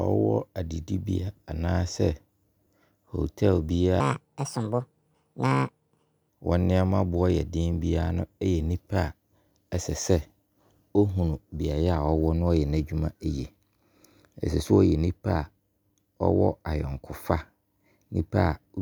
ɔwɔ adidibea anaa sɛ hotel bi a ɛsom bo na wɔn nneɛma boɔ yɛden biaa no, ɛyɛ nipa a ɛsɛ sɛ ɔhunu biaeɛ ɔwɔ na ɔyɛ n'adwuma yie. Ɛsɛ sɛ ɔyɛ nipa a ɔwɔ ayɔnkofa. Nipa a